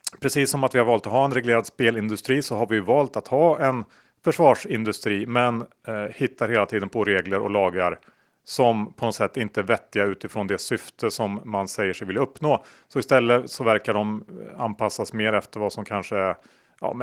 precis som att vi har valt att ha en reglerad spelindustri så har vi valt att ha en försvarsindustri men eh, hittar hela tiden på regler och lagar som på något sätt inte är vettiga utifrån det syfte som man säger sig vilja uppnå. Så istället så verkar de eh, anpassas mer efter vad som kanske är ja,